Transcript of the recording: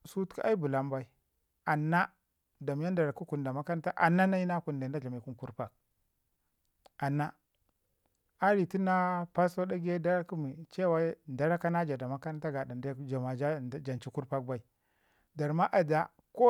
sutuku ai bəlam bai danna da raki kun da makaranta anna nayi na kun da dlami kun kurpak, anna. A ri tunu na pastor dai ye da kəmi daraka na ja da makaranta gaɗa ja ma jan "kən kurpək bai, da ramma adan ko